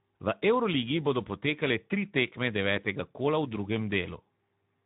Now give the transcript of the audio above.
V evroligi bodo potekale tri tekme devetega kola v drugem delu.